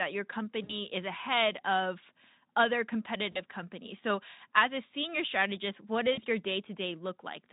that your company is ahead of other competitive companies. So, as a senior strategist, what does your day to day look like